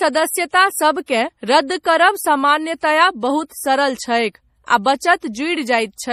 सदस्यता सबकेँ रद्द करब, सामान्यया बहुत सरल छैक, आ बचत जुड़ि जाइत छैक।